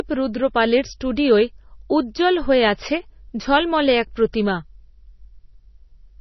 প্রদীপরুদ্রপালের স্টুডিওয়উজ্জ্বল হয়ে আছেঝলমলে এক প্রতিমা